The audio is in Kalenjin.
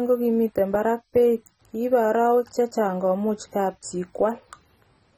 ko kimiten barak beit, kiibe arawek chechang komuch kapchi kwal.